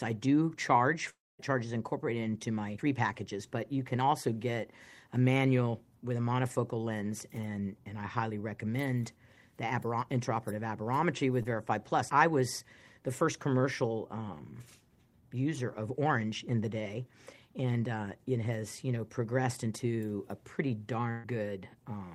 I do charge Charge is incorporated into my three packages, but you can also get a manual with a monofocal lens, and, and I highly recommend the aber- interoperative aberrometry with VerifEye Plus. I was the first commercial um, user of Orange in the day, and uh, it has, you know, progressed into a pretty darn good um,